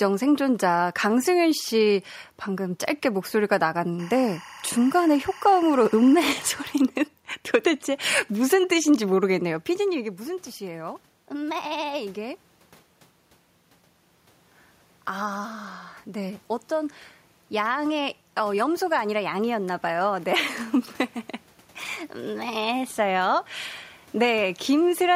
지정 생존자 강승윤 씨 방금 짧게 목소리가 나갔는데 중간에 효과음으로 음메 소리는 도대체 무슨 뜻인지 모르겠네요. 피디님 이게 무슨 뜻이에요? 음메 이게? 아, 네. 어떤 양의 어, 염소가 아니라 양이었나 봐요. 네. 음매. 네, 했어요. 네,